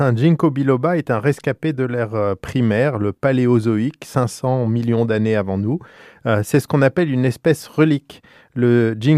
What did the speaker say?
ginkgo biloba, est un rescapé de l'ère euh, primaire, le paléozoïque, 500 millions d'années avant nous. Euh, c'est ce qu'on appelle une espèce relique. Le